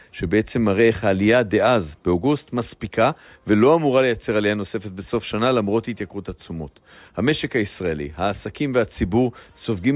שבעצם מראה איך העלייה דאז, באוגוסט, מספיקה, ולא אמורה לייצר עלייה נוספת בסוף שנה, למרות התייקרות התשומות. המשק הישראלי, העסקים והציבור, סופגים